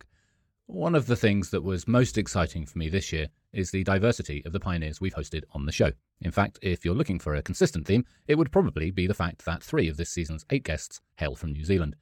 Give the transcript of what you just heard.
One of the things that was most exciting for me this year is the diversity of the pioneers we've hosted on the show. In fact, if you're looking for a consistent theme, it would probably be the fact that three of this season's eight guests hail from New Zealand.